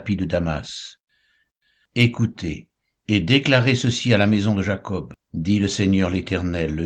tapis de Damas. Écoutez et déclarez ceci à la maison de Jacob, dit le Seigneur l'Éternel, le